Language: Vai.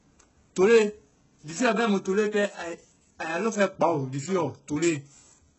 toloe. Lifiɛɔ bɛɛ mu toloe ai a lɔŋfeŋ kpao.